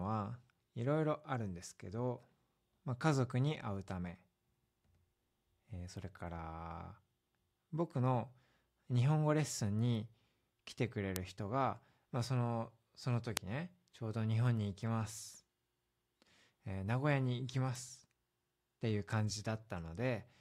は、いろいろあるんですけど、まあ、家族に会うため、えー、それから、僕の日本語レッスンに来てくれる人が、まあ、そのその時ね、ちょうど日本に行きます。えー、名古屋に行きます。っていう感じだったので、